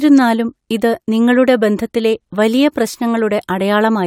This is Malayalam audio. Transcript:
എന്നിരുന്നാലും, ഇത് നിങ്ങളുടെ ബന്ധത്തിലെ വലിയ പ്രശ്നങ്ങളുടെ അടയാളമായിരിക്കാം.